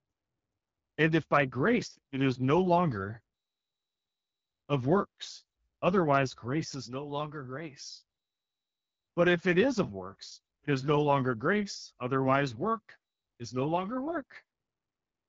And if by grace it is no longer of works, otherwise grace is no longer grace. But if it is of works, it is no longer grace, otherwise work is no longer work.